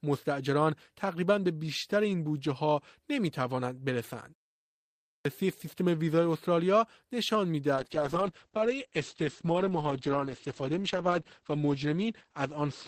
مستاجران تقریبا به بیشتر این بودجه ها نمیتوانند برسند بررسی سیستم ویزای استرالیا نشان میدهد که از آن برای استثمار مهاجران استفاده می شود و مجرمین از آن سوء